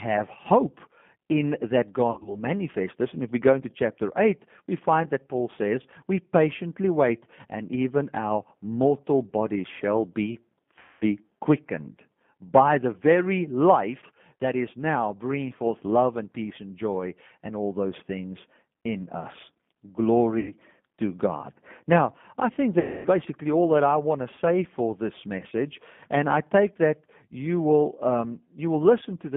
have hope in that God will manifest this. And if we go into chapter 8, we find that Paul says, We patiently wait, and even our mortal bodies shall be fully quickened by the very life that is now bringing forth love and peace and joy and all those things in us glory to God. Now, I think basically all that I want to say for this message, and I take that you will um, you will listen to